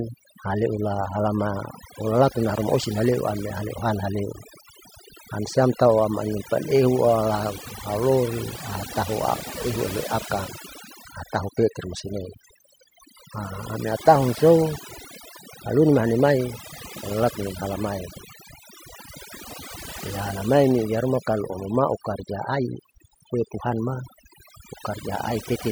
haleua halama ulalatun haruma osimaleu han aleu amsian tamanimpan eua laharoli ataua heua leakam taupetirusine amiataunso halunia alimai lalatun halamai lealamai iharuma kalo lohumau karja aiuepuhan maukarja aiteteniai